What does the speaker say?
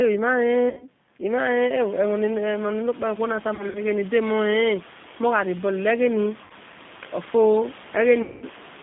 e o imhalen emohon ne nor mhan na tamame egheni demo-lelen mon gha rio-bor lele egheni ofo egheni